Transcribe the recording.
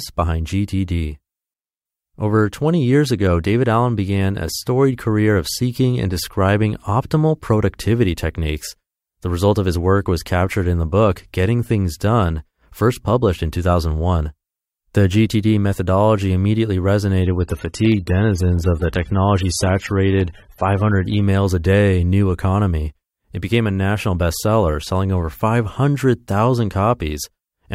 behind GTD. Over 20 years ago, David Allen began a storied career of seeking and describing optimal productivity techniques. The result of his work was captured in the book Getting Things Done, first published in 2001. The GTD methodology immediately resonated with the fatigued denizens of the technology saturated 500 emails a day new economy. It became a national bestseller, selling over 500,000 copies, and